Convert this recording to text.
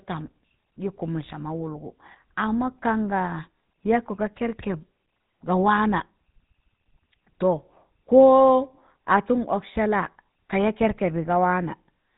tam gị kụmọn sama wụlgụ amma kanga yagkọ ga kẹrkẹb ga waana to ko atọn ọksẹla ka yaa kẹrkẹbẹ ga waana